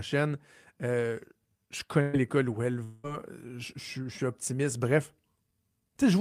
prochaine. Euh, je connais l'école où elle va, je suis optimiste. Bref, je